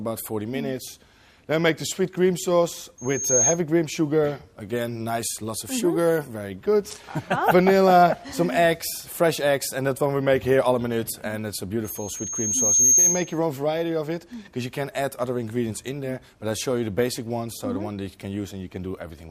about 40 minutes. Then make the sweet cream sauce with uh, heavy cream sugar. Again, nice, lots of mm -hmm. sugar, very good. Ah. Vanilla, some eggs, fresh eggs, and that one we make here, à la minute, and it's a beautiful sweet cream sauce. And you can make your own variety of it, because mm. you can add other ingredients in there, but I'll show you the basic ones, so mm -hmm. the mm-hmm. one that you can use and you can do everything